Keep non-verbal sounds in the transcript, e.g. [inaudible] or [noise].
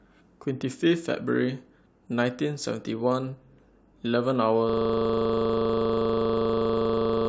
[noise] twenty Fifth February nineteen seventy one eleven hours